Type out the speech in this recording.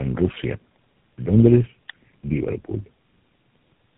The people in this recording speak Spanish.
en Rusia, Londres, Liverpool.